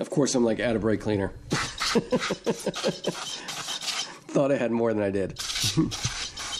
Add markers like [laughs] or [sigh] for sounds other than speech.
Of course, I'm like out of brake cleaner. [laughs] Thought I had more than I did.